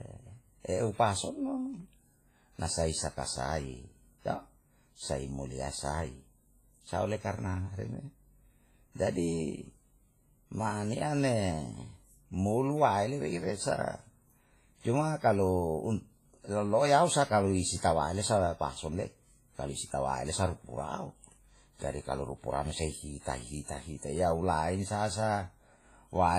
eupason o, na sai saka sai sai mo lia sai. Oleh karna re um me, jadi maaniya me moulu waele lei wesa. Cuma kalu liyo lou saka lewisi tawaele sala pasun le, kalu si tawaele sahu upu jadi kalu upu rame sei hita hita hita yau lainsa sa, waele